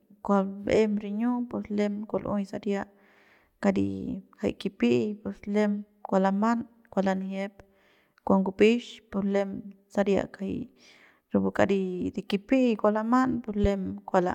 kua ba'em riñiu pus lem kua lu'uey saria kari jay kipi'y lem kua laman kua lanjiep kua ngupix pus lem saria kjay rapu kari de kipiy kua laman pu lem kua